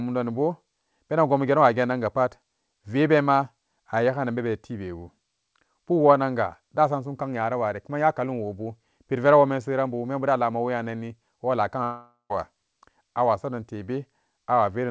mumduninbu penan gonbu geran wagebu go van gapat vebema a yagana nne tebebu pukwonan ga da samsan kan nyara wari kuma nya kalumwobu pere women seran bu membu dan ala wayi wenanni wola kagan bewa awa sadonm tebe awaveri